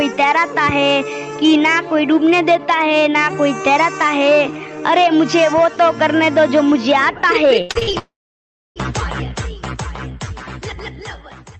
कोई तैराता है कि ना कोई डूबने देता है ना कोई तैराता है अरे मुझे वो तो करने दो जो मुझे आता है